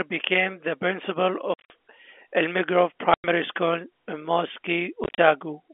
became the principal of Elmgrove primary school in Mosgiel, Otago.